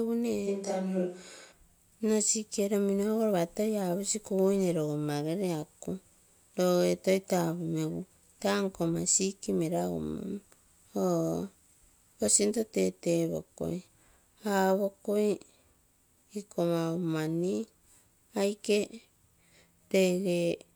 egu nne etano sick eromino ropa toi aposi kugui nne rogoa gere akuu. Rogee toi tapumegu taa nkoma sick meragumong. Iko sinto teete pokuo apokui iko maumani aike tege